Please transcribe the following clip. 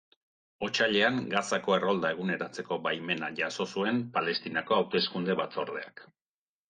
Otsailean, Gazako errolda eguneratzeko baimena jaso zuen Palestinako Hauteskunde Batzordeak.